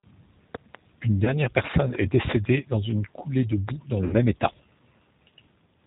Une dernière personne est décédée dans un coulée de boue dans le même État.